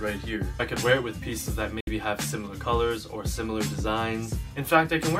right here. I could wear it with pieces that maybe have similar colors or similar designs. In fact, I can wear